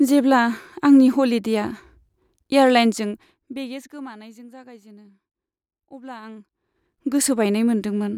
जेब्ला आंनि ह'लिडेआ एयारलाइनजों बेगेज खोमाजानायजों जागायजेनो, अब्ला आं गोसो बायनाय मोन्दोंमोन।